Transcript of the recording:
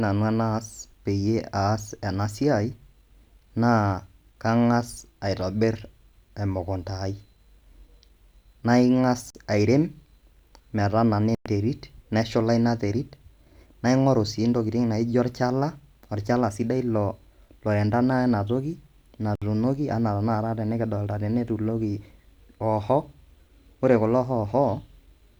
nanu enaas peyie aas enasiai, naa, kang'as aitobir emukunda ai. Kang'as airem, metanana enterit, neshula ina terit, naing'oru si ntokiting naijo olchala, olchala sidai loyendana enatoki natuunoki, enaa tanakata tenikidolta tene etuunoki hoho, ore kulo hoho,